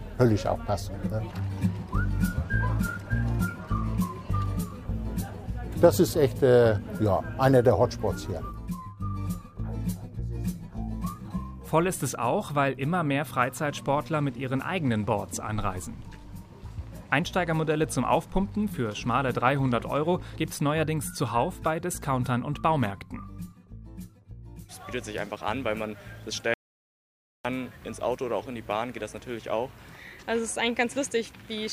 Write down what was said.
höllisch aufpassen. Ne? Das ist echt äh, ja, einer der Hotspots hier. Voll ist es auch, weil immer mehr Freizeitsportler mit ihren eigenen Boards anreisen. Einsteigermodelle zum Aufpumpen für schmale 300 Euro gibt es neuerdings zuhauf bei Discountern und Baumärkten. Es bietet sich einfach an, weil man das schnell kann, ins Auto oder auch in die Bahn geht das natürlich auch. Also es ist eigentlich ganz lustig, wie